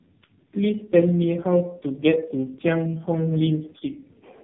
Please Tell Me How to get to Cheang Hong Lim Street